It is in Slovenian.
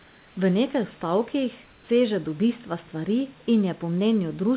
V nekaj stavkih seže do bistva stvari in je po mnenju